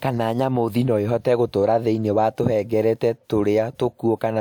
kana njamuthi noĩhote gũtũra thĩinĩ wa tũhengereta tũrĩa tũkuo kana